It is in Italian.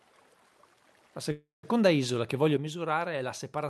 La seconda isola che voglio misurare è la separazione tra